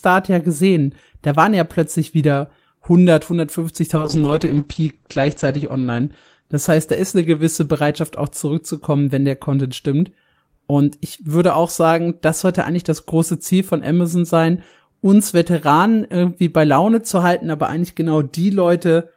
Start ja gesehen. Da waren ja plötzlich wieder 100, 150.000 Leute im Peak gleichzeitig online. Das heißt, da ist eine gewisse Bereitschaft auch zurückzukommen, wenn der Content stimmt. Und ich würde auch sagen, das sollte eigentlich das große Ziel von Amazon sein, uns Veteranen irgendwie bei Laune zu halten, aber eigentlich genau die Leute